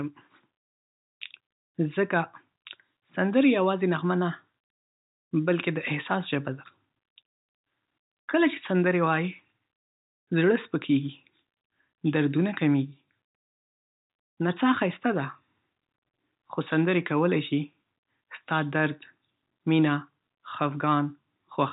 کړم. ځکه سندرې یوازې نغمه نه، بلکې د احساس ژبه ده. کله چې سندرې وایې، زړه سپکېږي، دردونه کمېږي. نڅا ښایسته ده، خو سندره کولی شي ستا درد، مینه، خفګان، خوښي،